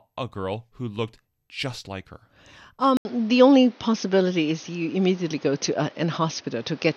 a girl who looked just like her? Um, the only possibility is you immediately go to a uh, an hospital to get